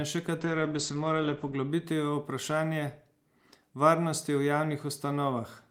in še katera, bi se morale poglobiti v vprašanje varnosti v javnih ustanovah.